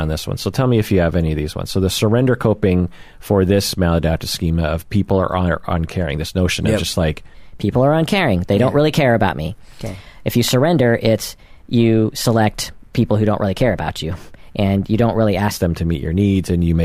on this one. So tell me if you have any of these ones. So the surrender coping for this maladaptive schema of people are un- uncaring. This notion yep. of just like people are uncaring. They yeah. don't really care about me. Okay. If you surrender, it's you select people who don't really care about you, and you don't really ask them to meet your needs, and you